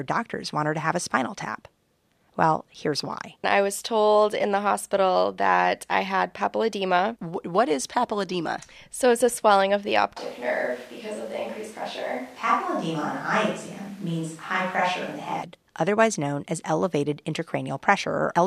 doctors want her to have a spinal tap? Well, here's why. I was told in the hospital that I had papilledema. W- what is papilledema? So it's a swelling of the optic nerve because of the increased pressure. Papilledema on eye exam means high pressure in the head, otherwise known as elevated intracranial pressure or